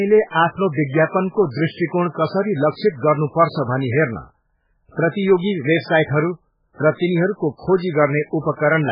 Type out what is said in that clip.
आफ्नो विज्ञापनको दृष्टिकोण कसरी लक्षित गर्नुपर्छ भनी हेर्न प्रतियोगी वेबसाइटहरू र तिनीहरूको खोजी गर्ने उपकरणलाई